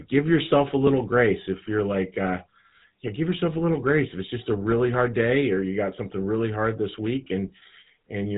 give yourself a little grace if you're like uh yeah give yourself a little grace if it's just a really hard day or you got something really hard this week and and you're